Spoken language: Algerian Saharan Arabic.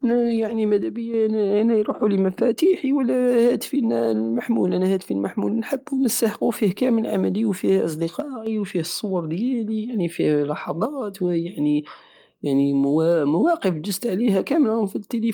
انا يعني مادابية يروحولي مفاتيحي ولا هاتفي المحمول انا هاتفي المحمول نحبو ونسحقو فيه كامل عملي وفيه اصدقائي وفيه الصور ديالي وفيه لحظات ويعني- يعني مواقف جزت عليها كامل راهم في التليفون